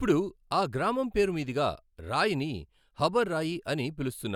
ఇప్పుడు ఆ గ్రామం పేరుమీదుగా రాయిని హబర్ రాయి అని పిలుస్తున్నారు.